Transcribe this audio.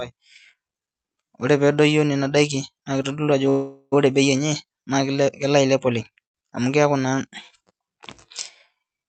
pee edoyio Nena daiki naa kitodolu Ajo kelo bei enye ailep oleng amu keeku naa